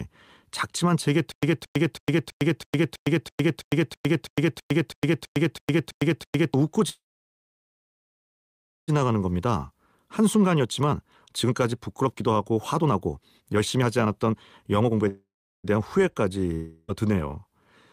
작지만 제게 들릴 웃고 지나가는 겁니다. 한순간이었지만 지금까지 부끄럽기도 하고 화도 나고 열심히 하지 않았던 영어 공부에 대한 후회까지 밀려드네요.